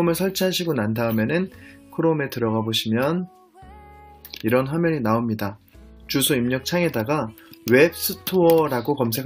설치하시고 난 다음에는 크롬에 들어가 보시면 이런 화면이 나옵니다. 주소 입력 창에다가 웹스토어라고 검색하시면